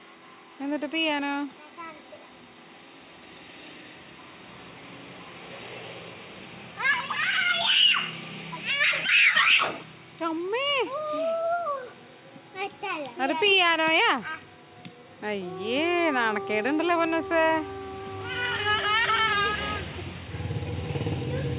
എന്നിട്ട് പിയാനോ അമ്മേ അത് പിയാനോയാ അയ്യേ നാണക്കേടുണ്ടല്ലോ പൊന്നസേ